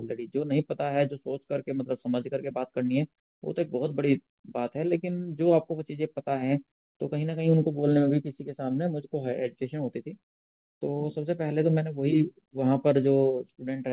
already जो नहीं पता है जो सोच करके मतलब समझ करके बात करनी है वो तो एक बहुत बड़ी बात है लेकिन जो आपको वो चीज़ें पता है तो कहीं ना कहीं उनको बोलने में भी किसी के सामने मुझको हेजिटेशन होती थी तो सबसे पहले तो मैंने वही वहाँ पर जो स्टूडेंट